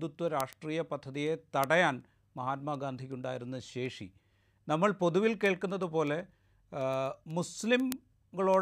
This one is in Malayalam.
ഹിന്ദുത്വ രാഷ്ട്രീയ പദ്ധതിയെ തടയാൻ മഹാത്മാഗാന്ധിക്കുണ്ടായിരുന്ന ശേഷി നമ്മൾ പൊതുവിൽ കേൾക്കുന്നത് പോലെ മുസ്ലിംകളോട്